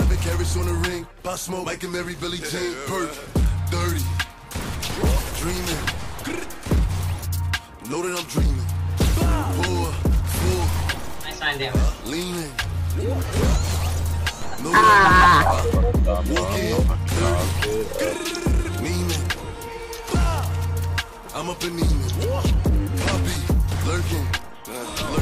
11 karats on the ring. Pop smoke, Mike and Mary, Billie Jean. Perk, dirty, dreaming. Know that I'm dreaming down. Leaning. Ah. I'm up in Neiman. Puppy. Lurking. Lurking.